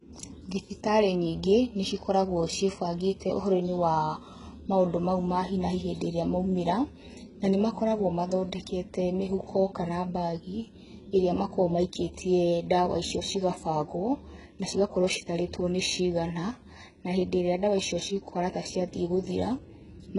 Thibitarĩ nyingĩ nĩcĩkoragwo ciĩbangĩte ũhoro-inĩ wa maũndũ mau ma hi na hi hĩndĩ ĩrĩa maumĩra, na nĩmakoragwo mathondekete mĩhuko kana bag iria makoragwo maikĩtie ndawa icio cigabangwo na cigakorwo citarĩtwo nĩ cigana, na hĩndĩ ĩrĩa ndawa icio cikũhana ta ciathiĩ gũthira